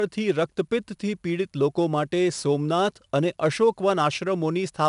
રક્તપિત્તથી પીડિત લોકો માટે 'સોમનાથ' અને 'અશોકવન' આશ્રમોની